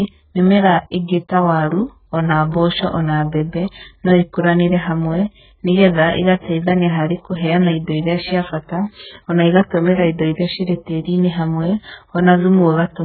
mĩmera ĩngĩ ta waru, ona mboco ona mbembe, noĩkũranĩre hamwe, nĩgetha ĩgataithania harĩ kũheana indo iria ciabata, ona ĩgatũmĩra indo iria cirĩ tĩri-inĩ hamwe, ona thumu ũgatũmĩrwo